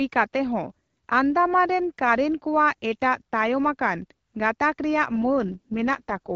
ᱠᱟᱛᱮᱦᱚᱸ, ᱟᱱᱫᱟᱢᱟᱱ ᱨᱮᱱ ᱠᱟᱨᱮᱱ ᱠᱚᱣᱟᱜ ᱮᱴᱟᱜ ᱛᱟᱭᱚᱢ ᱟᱠᱟᱱ ᱜᱟᱸᱛᱟᱠ ᱨᱮᱭᱟᱜ ᱢᱟᱹᱱ ᱢᱮᱱᱟᱜ ᱛᱟᱠᱚᱣᱟ